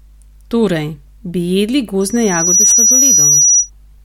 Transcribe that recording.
Torej, bi jedli gozdne jagode s sladoledom?